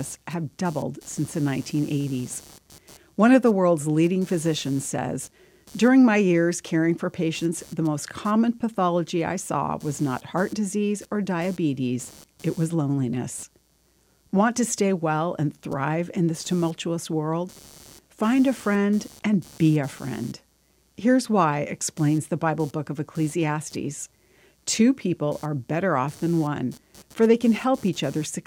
have doubled since the 1980s. One of the world's leading physicians says During my years caring for patients, the most common pathology I saw was not heart disease or diabetes, it was loneliness. Want to stay well and thrive in this tumultuous world? Find a friend and be a friend. Here's why, explains the Bible book of Ecclesiastes. Two people are better off than one for they can help each other